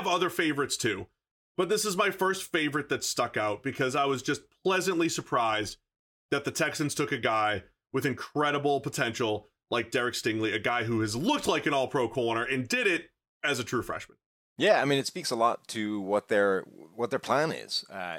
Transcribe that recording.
other favorites too, but this is my first favorite that stuck out because I was just pleasantly surprised that the Texans took a guy with incredible potential like Derek Stingley, a guy who has looked like an all pro corner and did it as a true freshman. Yeah, I mean, it speaks a lot to what their what their plan is uh,